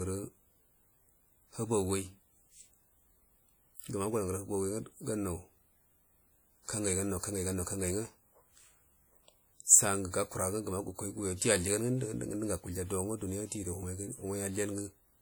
ngərə haba gawai gəma gol ngərə habagoi nga gannan kangai gannau kaugai gannau kaugai nga saugu gakwaragə nga guwa gokai guyo di alli gan agundu ngundu ngu akulya da nga daniya